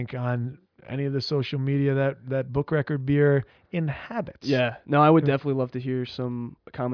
on any of the social media that that Book Record Beer inhabits. Yeah, no, I would definitely love to hear some